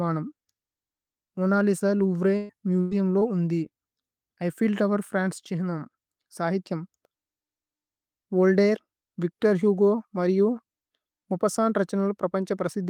നിര്മനമ് Mona Lisa Louvre museum ലോ। ഉന്ധി Eiffel tower French ഛിഹനമ് സഹിഥ്യമ്। ഓല്ദ് ഐര് വിച്തോര് ഹുഗോ മര്യു ഉപസന്ത് രഛനമ്। പ്രപന്ഛ പ്രസിധി